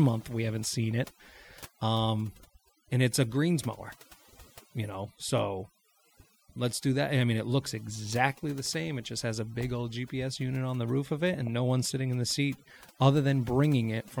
month. We haven't seen it. Um, and it's a greens mower, you know, so let's do that. I mean, it looks exactly the same. It just has a big old GPS unit on the roof of it and no one sitting in the seat other than bringing it from